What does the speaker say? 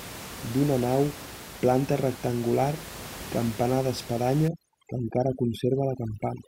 D'una nau, planta rectangular, campanar d'espadanya que encara conserva la campana.